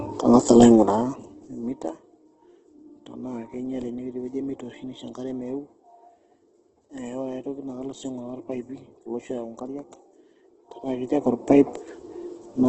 kang'as alo aing'uraa meter tenaa kinyiale inewueji emeter oshi nisho enkare meeu naa kaitoki sii alo aing'uraa irpaipi kulo oshi ooyau nkariak tenaa ketii ake orpaip